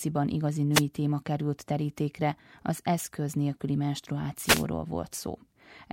igazi női téma került terítékre, az eszköz nélküli menstruációról volt szó.